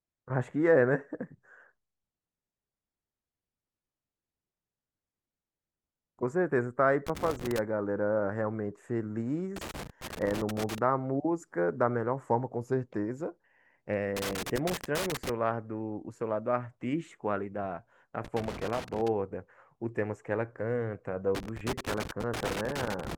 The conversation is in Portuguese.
Acho que é, né? Com certeza, tá aí pra fazer a galera realmente feliz é, no mundo da música, da melhor forma, com certeza, é, demonstrando o seu lado, o seu lado artístico ali da, da forma que ela aborda, os temas que ela canta, do, do jeito que ela canta, né?